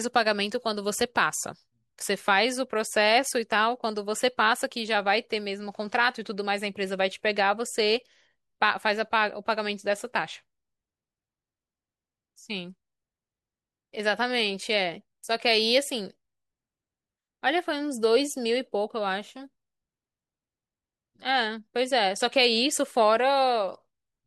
o pagamento quando você passa. Você faz o processo e tal, quando você passa, que já vai ter mesmo o contrato e tudo mais, a empresa vai te pegar, você pa- faz a pa- o pagamento dessa taxa. Sim. Exatamente, é. Só que aí, assim, olha, foi uns dois mil e pouco, eu acho. É, pois é. Só que é isso, fora,